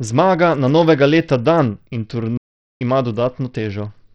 Zmaga na novega leta dan in turneji ima dodatno težo.